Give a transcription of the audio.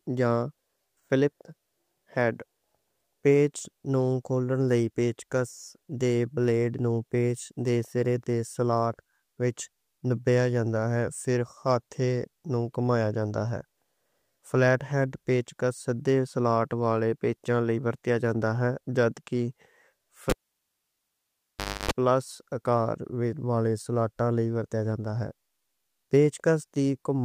یا flip head. پیچ نوں کھولن لئی پیچ کس دے بلیڈ نوں پیچ دے سرے دے سلاٹ وچ نپایا جاندا ہے، پھر ہتھے نوں گھمیا جاندا ہے۔ فلیٹ ہیڈ پیچ کس سلاٹ والے پیچاں لئی ورتیا جاندا ہے، تے دے بلیڈ نوں سلاٹ وچ نپا کے گھمیا جاندا